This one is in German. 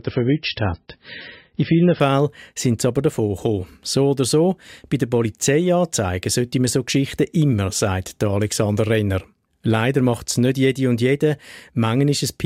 verwünscht hat. In vielen Fällen sind sie aber davon gekommen. So oder so, bei der Polizeianzeige sollte man so Geschichten immer, sagt der Alexander Renner. Leider macht es nicht jede und jede. Manchen ist es